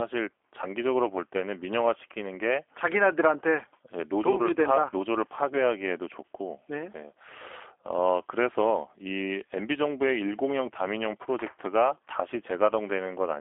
사실 장기적으로 볼 때는 민영화 시키는 게 자기네들한테 예, 노조를 파, 노조를 파괴하기에도 좋고 네. 예. 어, 그래서 이 MB 정부의 일공형다민형 프로젝트가 다시 재가동되는 것